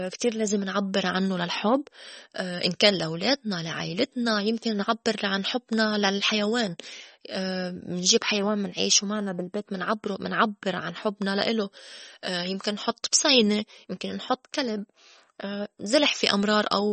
كتير لازم نعبّر عنّو للحُب إن كان لا ولادنا، لا عيلتنا، يمكن نعبّر عن حُبنا للحيوان منجيب حيوان منعيشو معنا بالبيت منعبرو- منعبّر عن حُبنا لا إلو يمكن نحُط بسينة، يمكن نحُط كلب، زِلِحفة أمرار أو